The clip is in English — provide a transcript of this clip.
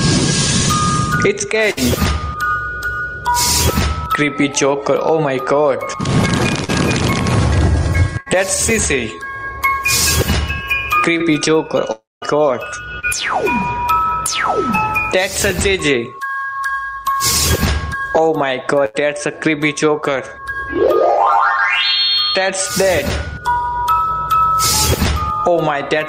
It's Caddy. Creepy Joker. Oh my god. That's Cece Creepy Joker. god. That's a JJ. Oh my god, that's a creepy Joker. That's dead. Oh my, that's